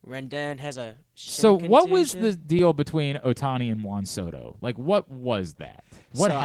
Rendon has a. So what was the deal between Ohtani and Juan Soto? Like, what was that? What So,